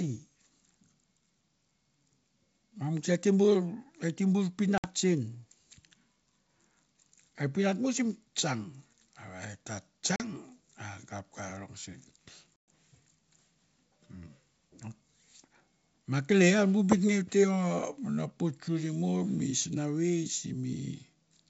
ma misa et te bor pinats sen, e pinat mo sim tsang a va eta tsang akap ka rong sen. Ma kelei bu benengeu te om no pots suri mo mi sinavei simi